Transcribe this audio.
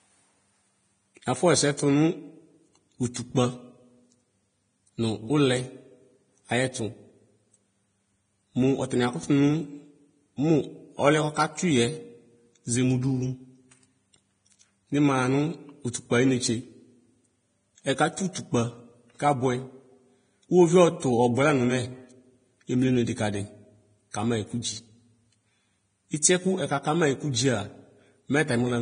Nafɔ xɛsɛ tʋnʋ utukpa nu ɛlɛ ayɛtʋ mʋ atani akʋ tʋ nʋ ɔlʋɛ kɔkatʋ yiɛ zemʋdʋ nimaxa nʋ utukpa ayi netse ɛkatu utukpa kabʋɛ ʋwoviʋ ɔtʋɛ lanyi mɛ emli nidikadi kama ɛkʋdzi itiɛkʋ ɛkaka ma ɛkʋdzia mɛ atami xla